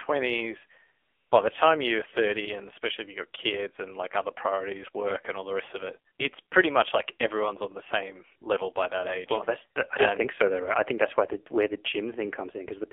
20s by the time you're 30 and especially if you've got kids and like other priorities work and all the rest of it it's pretty much like everyone's on the same level by that age well that's the, i don't and, think so though right i think that's why the where the gym thing comes in because the